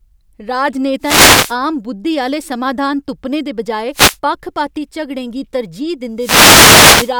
राजनेताएं गी आम बुद्धी आह्‌ले समाधान तुप्पने दे बजाए पक्खपाती झगड़ें गी तरजीह् दिंदे दिक्खना